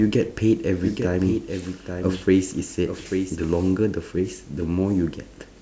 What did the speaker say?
get paid every time a phrase is said the longer the phrase the more you get